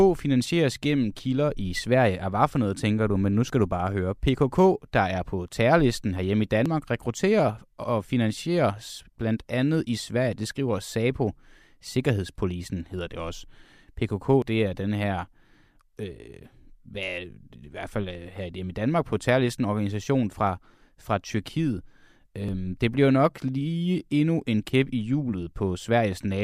finansieres gennem kilder i Sverige. Og hvad for noget, tænker du? Men nu skal du bare høre. PKK, der er på terrorlisten herhjemme i Danmark, rekrutterer og finansieres blandt andet i Sverige. Det skriver SAPO. Sikkerhedspolisen hedder det også. PKK, det er den her øh, hvad, i hvert fald øh, her i Danmark på terrorlisten, organisation fra, fra Tyrkiet. Øhm, det bliver nok lige endnu en kæp i hjulet på Sveriges